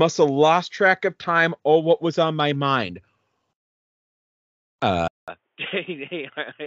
must have lost track of time. Oh, what was on my mind? Uh, hey, hey,